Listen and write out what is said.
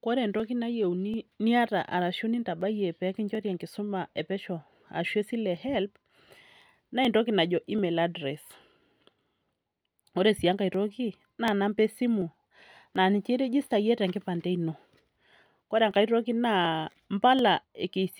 Kore entoki nayieuni niata arashu nintabayie pekinchori enkisuma epesho ashu esile e Helb, nentoki najo email address. Ore si enkae toki, na namba esimu, na ninche irijistayie tenkipande ino. Ore enkae toki naa impala e